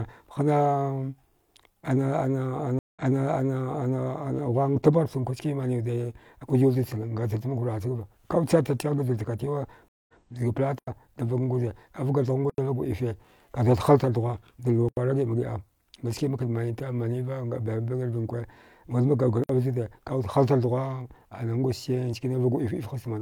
hna ana ana ana thuwan tambaghar ftankwa skamainiwude ka wujil wuja chana ngatacha mak kawud chattartigh ga jugha katiwa zga plata da vag nguza ka vagar dghu ngwaza vag wudife kadiwud haltar dghua daluwa kwara giəma giəa ngaski makwudda mani tamva bariban rvinkwa kawud haltardughuwa ana nguzche ngchkane vagwudef wudef hazta